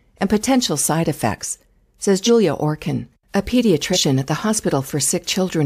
and potential side effects, says Julia Orkin, a pediatrician at the Hospital for Sick Children